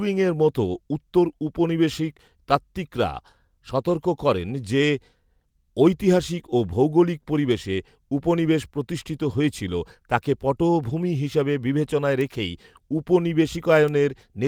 ইয়ূংয়ের মত উত্তর উপনিবেশিক তাত্ত্বিকরা সতর্ক করেন যে, যে ঐতিহাসিক ও ভৌগোলিক পরিবেশে উপনিবেশ প্রতিষ্ঠিত হয়েছিলো তাকে পটভূমি হিসাবে বিবেচনায় রেখেই উপনিবেশিকায়নের